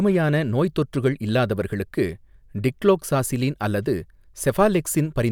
கடுமையான நோய்த்தொற்றுகள் இல்லாதவர்களுக்கு, டிக்ளோக்ஸாசிலின் அல்லது செஃபாலெக்சின்